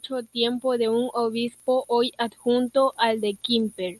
tiempo de un obispo hoy adjunto al de Quimper.